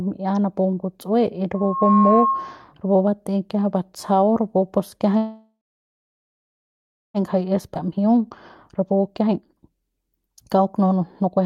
mi'ia napu ngutsue y rapu bumu rapu batei kiajai batsjau rapu pus kiajai jai es para mjiung rapu kiajai kauk nunu nukueje